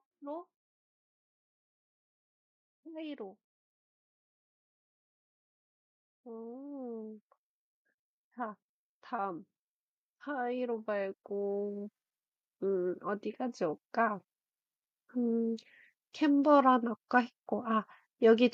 로? 카이로 오 자 다음 카이로 말고 음 어디가 좋을까 음 캔버라나 아까 고아 여기